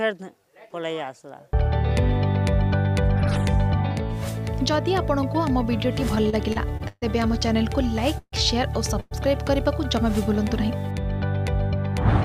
फेर पलै आसला जदि आपन को आम भिडी भल लगा तेब आम चेल को लाइक शेयर और सब्सक्राइब करने को जमा भी बुलां नहीं